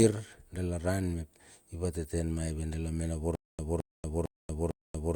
dala ran mep i vateten maive dala mena voro nudala